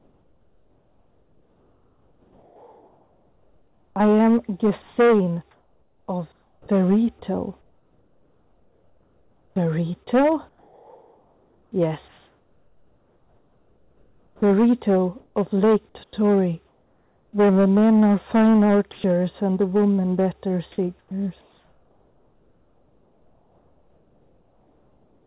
I am Gesane of the Rito. Verito? Yes, the Rito of Lake Totori, where the men are fine archers and the women better singers.